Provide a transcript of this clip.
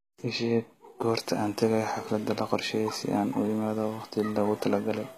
ii sheeg goorta aan tagayo xaflada la qorsheeyay si aan u imaado waqtigii loogu talagalay